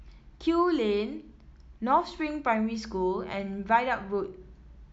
Kew Lane North Spring Primary School and Ridout Road